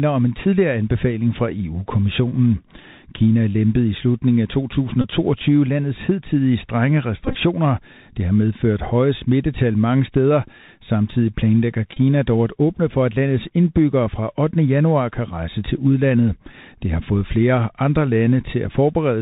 om en tidligere anbefaling fra EU-kommissionen. Kina lempede i slutningen af 2022 landets hidtidige strenge restriktioner, det har medført høje smittetal mange steder. Samtidig planlægger Kina dog at åbne for, at landets indbyggere fra 8. januar kan rejse til udlandet. Det har fået flere andre lande til at forberede